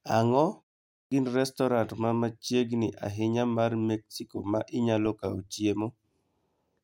Ang'o gin restoran ma machiegni ahinya mar Mexico ma inyalo kawo chiemo?